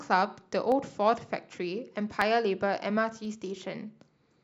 Club The Old Ford Factory and Paya Lebar M R T Station